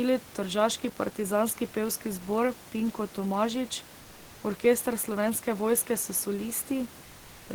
tržaški partizanski pevski zbor Pinko Tomažič, orkester Slovenske vojske s solisti,